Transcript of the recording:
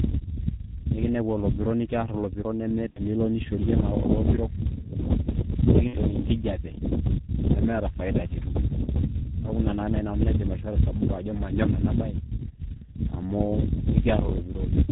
nikinepu olopiro nikiar olopiro nemeeta enilo nishorie eloopiro, nikiidong' enkijape, nemeeta faida nitum. Neeku ina na nai nanu paidim aishoru sababu atejo manyor enabae, amu ekiar olopiro